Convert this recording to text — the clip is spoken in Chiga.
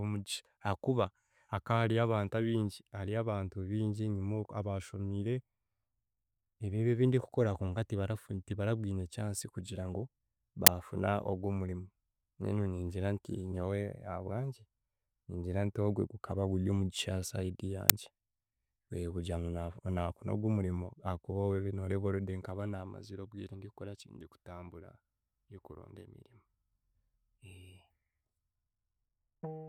w’omugisha ahakuba haka hariyo abantu abingi hariyo abantu bingi enyima okwe abaashomiire ebi ebi ebindikukora konka tibarafu tibarabwine chance kugira ngu baafuna ogw'omurimo, mbwenu ningira nti nyowe ahabwangye ningira nt'ogwe gukaba gury'omugisha aha side yange kugira ngu na- nafuna ogw'ogw'omurimo ahaakuba nooreeba already nkaba naamazire obwire ndikukoraki, ndikutambura ndikuronda emirimo